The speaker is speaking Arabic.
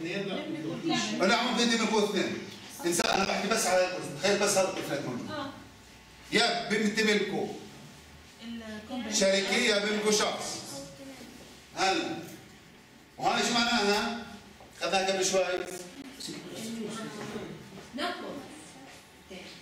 الاثنين لا لا ممكن يملكوا اثنين انسى انا بحكي بس على تخيل بس هذا الاثنين موجود آه. يا بتملكوا شركه يا بملكوا شخص هلا وهذا شو معناها؟ اخذناها قبل شوي